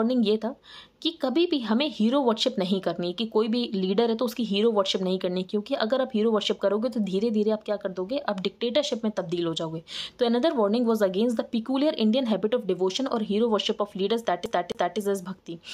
warning ये था कि कभी भी हमें हीरो वर्शिप नहीं करनी कि कोई भी लीडर है तो उसकी हीरो वर्शिप नहीं करनी क्योंकि अगर आप हीरो वर्शिप करोगे तो धीरे धीरे आप क्या कर दोगे आप डिक्टेटरशिप में तब्दील हो जाओगे तो another warning was against the peculiar Indian habit of devotion और hero worship of leaders that is as भक्ति